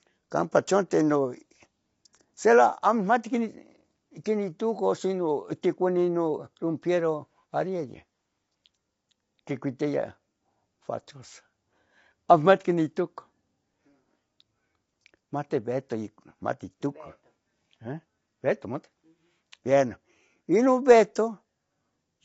campa chonti nochi se la amo inmati queni itucu xino ticunino ticurumpiero arieye, quicuitia fachos amo inmati quen ituca mate Beto, mate ituca eh, Beto, Beto mate. Veno inon Beto